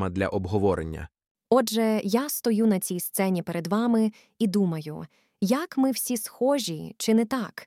для обговорення. Отже, я стою на цій сцені перед вами і думаю, як ми всі схожі, чи не так?